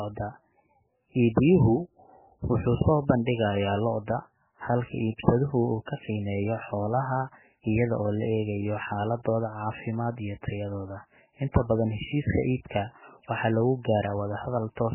lo'da. Iibiyuhu wuxuu soo bandhigayaa lo'da, halka iibsaduhu uu ku qiimeeyo xoolaha iyadoo loo eegayo xaaladooda caafimaad iyo tayadooda. Inta badan, heshiiska iibka waxaa lagu gaaraa wadahadal toos